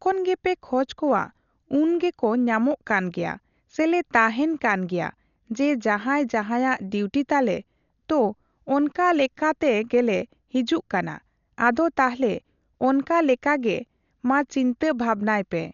ᱜᱮᱯᱮ ᱠᱷᱚᱡ ᱠᱚᱣᱟ ᱩᱱᱜᱮ ᱠᱚ ᱧᱟᱢᱚᱜ ᱠᱟᱱᱜᱮᱭᱟ ᱥᱮ ᱞᱮ ᱛᱟᱸᱦᱮᱱ ᱠᱟᱱ ᱜᱮᱭᱟ ᱡᱮ ᱡᱟᱸᱦᱟᱭ ᱡᱟᱦᱟᱭᱟᱜ ᱰᱤᱣᱴᱤ ᱛᱟᱞᱮ ᱛᱳ ᱚᱱᱠᱟ ᱞᱮᱠᱟᱛᱮ ᱜᱮᱞᱮ ᱦᱤᱡᱩᱜ ᱠᱟᱱᱟ ᱟᱫᱚ ᱛᱟᱦᱞᱮ ᱚᱱᱠᱟᱞᱮᱠᱟ ᱜᱮ ᱢᱟ ᱪᱤᱱᱛᱟᱹ ᱵᱷᱟᱵᱱᱟᱭᱯᱮ᱾